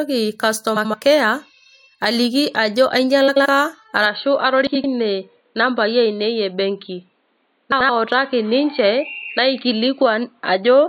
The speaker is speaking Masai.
customer care aliki ajo ainyalaka arashu atorikine inambai ainei ebenki. Nautaki ninche, naikilikwan ajo